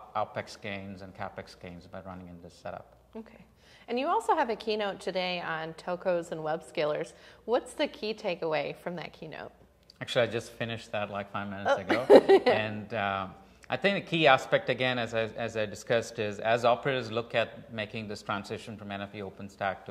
OPEX gains and CAPEX gains by running in this setup. Okay. And you also have a keynote today on telcos and web scalers. What's the key takeaway from that keynote? Actually, I just finished that like five minutes oh. ago. and uh, I think the key aspect, again, as I, as I discussed, is as operators look at making this transition from NFV OpenStack to